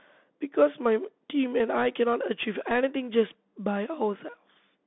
because my team and I cannot achieve anything just by ourselves